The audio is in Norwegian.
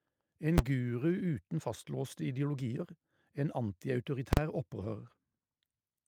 En guru uten fastlåste ideologier, en antiautoritær opprører.